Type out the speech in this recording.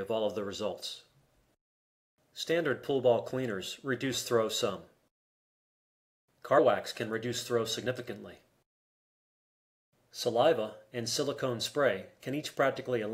of all of the results. Standard pool ball cleaners reduce throw some. Car wax can reduce throw significantly. Saliva and silicone spray can each practically